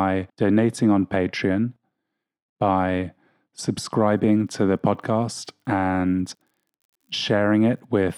by donating on Patreon by subscribing to the podcast and sharing it with